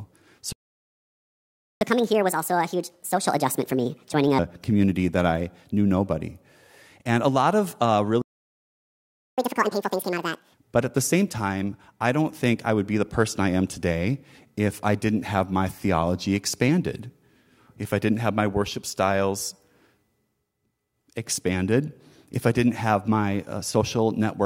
So coming here was also a huge social adjustment for me, joining a community that I knew nobody. And a lot of uh, really difficult and painful things came out of that. But at the same time, I don't think I would be the person I am today if I didn't have my theology expanded, if I didn't have my worship styles expanded, if I didn't have my uh, social network